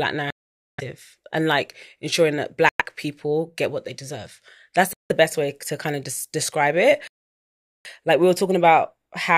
black narrative and like ensuring that black people get what they deserve. That's the best way to kind of des- describe it. Like we were talking about